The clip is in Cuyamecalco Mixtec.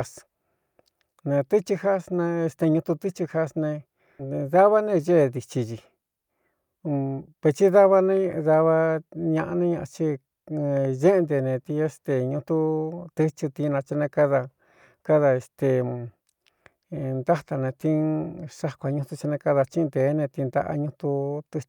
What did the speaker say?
ne tɨchɨ jas ne este ñutu tɨ́chɨ jas ne dava ne ñée dichi ñi vēthi dava ne dava ñaꞌa né ña chí ñéꞌnte netīn ésteñutu tɨchɨ tina chá ne káda káda esteu ntáta ne tin xákuā ñutun chá ne káda chíꞌin ntēe ne tiin ntaꞌa ñutu tɨchɨ